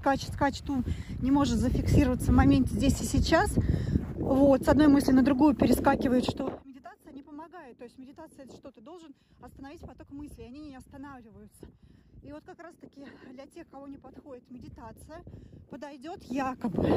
скачут, скачут, ум не может зафиксироваться в моменте здесь и сейчас, вот, с одной мысли на другую перескакивают, что медитация не помогает. То есть медитация это что? Ты должен остановить поток мыслей, они не останавливаются. И вот как раз-таки для тех, кого не подходит медитация, подойдет якобы.